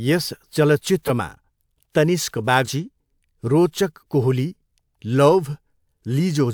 यस चलचित्रमा तनिस्क बागची, रोचक कोहली, लौभ, लिजो